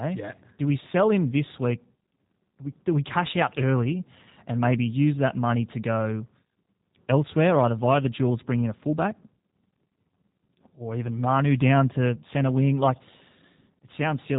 Yeah. Do we sell him this week? we, do we cash out early and maybe use that money to go? elsewhere, either via the Jules bringing in a fullback or even Manu down to centre wing. Like, it sounds silly